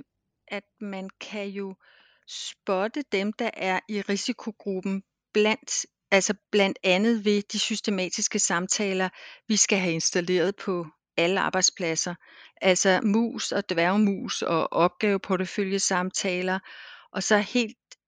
at man kan jo spotte dem, der er i risikogruppen blandt altså blandt andet ved de systematiske samtaler, vi skal have installeret på alle arbejdspladser. Altså mus og dværgmus og opgaveporteføljesamtaler og så helt